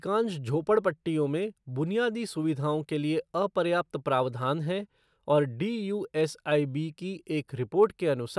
अधिकांश झोपड़ पट्टियों में बुनियादी सुविधाओं के लिए अपर्याप्त प्रावधान हैं और डीयूएसआईबी की एक रिपोर्ट के अनुसार,